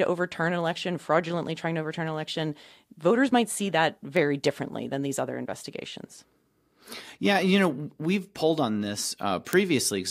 to overturn an election, fraudulently trying to overturn an election. Voters might see that very differently than these other investigations. Yeah, you know, we've pulled on this uh, previously because